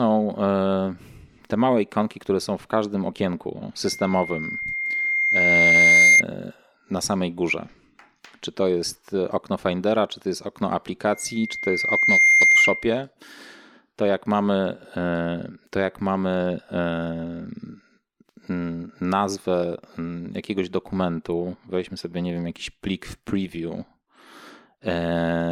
są e, te małe ikonki, które są w każdym okienku systemowym e, na samej górze. Czy to jest okno Findera, czy to jest okno aplikacji, czy to jest okno w Photoshopie. To jak mamy, to jak mamy Mm, nazwę mm, jakiegoś dokumentu, weźmy sobie, nie wiem, jakiś plik w preview e,